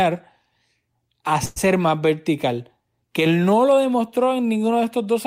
a ser más vertical. Que él no lo demostró en ninguno de estos dos